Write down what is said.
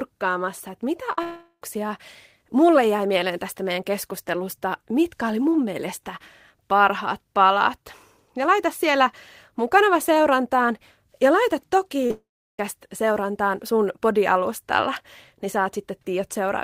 kurkkaamassa, että mitä ajatuksia mulle jäi mieleen tästä meidän keskustelusta, mitkä oli mun mielestä parhaat palat. Ja laita siellä mun kanava seurantaan ja laita toki podcast-seurantaan sun podialustalla, niin saat sitten tiedot seuraavista